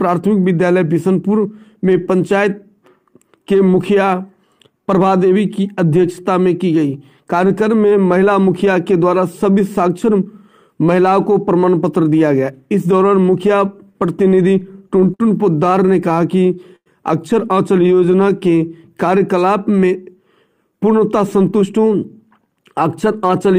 प्राथमिक विद्यालय बिशनपुर में पंचायत के मुखिया प्रभा देवी की अध्यक्षता में की गई कार्यक्रम में महिला मुखिया के द्वारा सभी साक्षर महिलाओं को प्रमाण पत्र दिया गया इस दौरान मुखिया प्रतिनिधि टुनटुन पोदार ने कहा कि अक्षर आंचल योजना के कार्यकलाप में पूर्णता संतुष्ट हूँ अक्षर आंचल